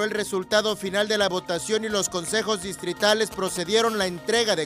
el resultado final de la votación y los consejos distritales procedieron la entrega de